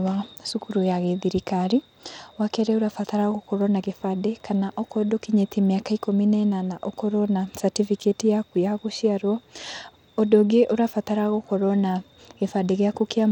wa cukuru ya gĩthirikari, wakerĩ ũrabatara gũkorwo na kĩbandĩ kana okorwo ndũkinyĩtie miaka ikũmi na ĩnana, ũkorwo na certificate yaku ya gũciarwo. Ũndũ ũngĩ ũrabatara gũkorwo na kĩbandĩ gĩaku kĩa